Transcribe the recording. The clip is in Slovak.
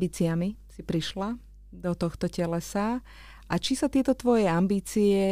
ambíciami si prišla do tohto telesa a či sa tieto tvoje ambície